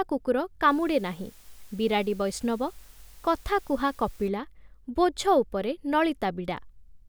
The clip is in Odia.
କୁକୁର କାମୁଡ଼େ ନାହିଁ", "ବିରାଡ଼ି ବୈଷ୍ଣବ", "କଥାକୁହା କପିଳା", "ବୋଝ ଉପରେ ନଳିତା ବିଡ଼ା" ।